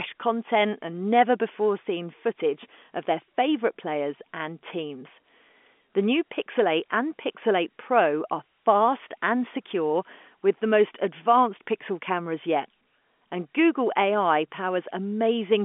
content and never before seen footage of their favourite players and teams. The new Pixel 8 and Pixel 8 Pro are fast and secure with the most advanced Pixel cameras yet. And Google AI powers amazing